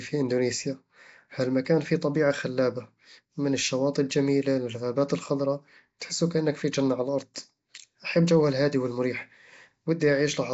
في إندونيسيا هالمكان فيه طبيعة خلابة، من الشواطئ الجميلة للغابات الخضراء، تحس وكأنك في جنة على الأرض أحب جوها الهادئ والمريح، ودي أعيش